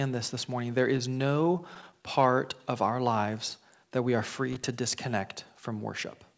this this morning. There is no part of our lives that we are free to disconnect from worship.